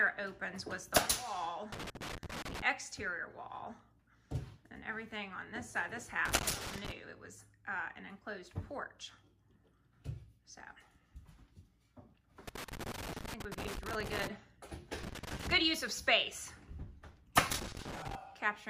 opens was the wall, the exterior wall. And everything on this side, this half was all new. It was uh, an enclosed porch. So I think we've used really good, good use of space. Capturing